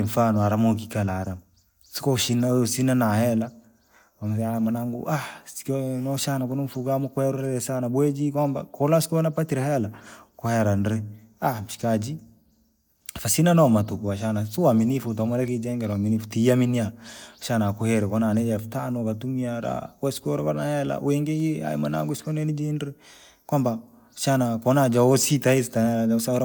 kimfano hara mukikalala hara, siku ushina na usina hela, mwanangu siku noshana mfukwi kunu lamokowire sana bogii kwama konasiku napatire hela. Kuhera ndrii mshikajii, asina noma tuku washani tuwe waaminifu tamujengira uaminifu tiyaminiyaa, shana akuhire konani elfu tano utumiyaa laa, kosiku vare na helaa wingi aye mwanangu siku ninili jindri, kwamba shana konaja wewe sitasita hela ni sawa ure